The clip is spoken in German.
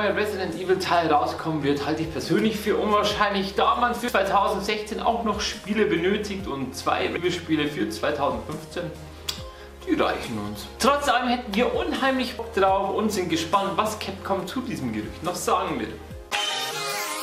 neuer Resident Evil Teil rauskommen wird, halte ich persönlich für unwahrscheinlich, da man für 2016 auch noch Spiele benötigt und zwei Evil Spiele für 2015 die reichen uns. Trotz allem hätten wir unheimlich Bock drauf und sind gespannt, was Capcom zu diesem Gerücht noch sagen wird.